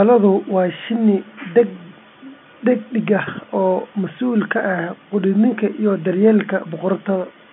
waa shinni dhedig ah oo mas'uul ka ah quudinta iyo daryeelka boqoradda.